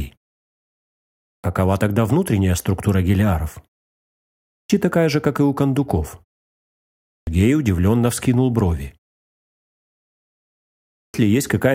какова тогда внутренняя структура гелиаров?» «Почти такая же, как и у кондуков». Сергей удивленно вскинул брови — если есть какая-то